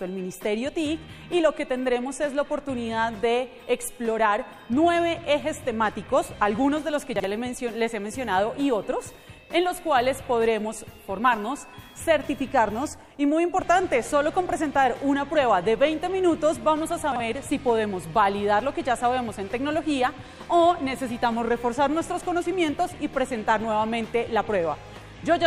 el Ministerio TIC y lo que tendremos es la oportunidad de explorar nueve ejes temáticos, algunos de los que ya les he mencionado y otros en los cuales podremos formarnos, certificarnos y muy importante, solo con presentar una prueba de 20 minutos vamos a saber si podemos validar lo que ya sabemos en tecnología o necesitamos reforzar nuestros conocimientos y presentar nuevamente la prueba. Yo ya